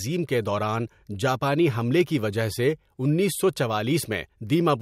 عظیم کے دوران جاپانی حملے کی وجہ سے انیس سو چوالیس میں دیما